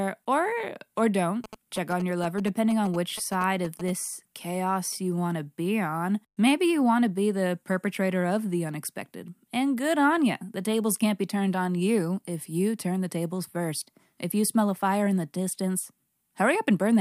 or or don't check on your lover depending on which side of this chaos you want to be on. Maybe you want to be the perpetrator of the unexpected. And good on ya. The tables can't be turned on you if you turn the tables first. If you smell a fire in the distance, hurry up and burn